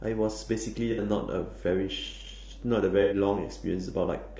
I was basically not a very sh~ not a very long experience about like